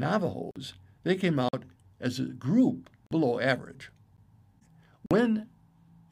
Navajos, they came out as a group below average. When